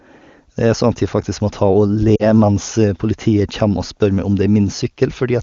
Det er sånn at jeg faktisk må ta og le mens politiet kjem og spør meg om det er min sykkel, fordi